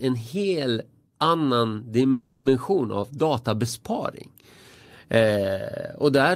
en hel annan dimension av databesparing. Eh, och där